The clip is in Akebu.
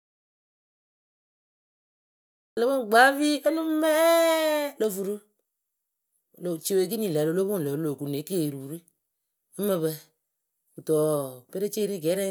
olo pwo gbɔvi onuŋ mɛɛɛ lofuru lo ciwɨ ekinɨŋ lǝ olo lo pwo ŋwɨ loloku nekiriwurɨ ŋ mɨ pǝ kɨto wɔɔ perecee ri kɛrɛŋ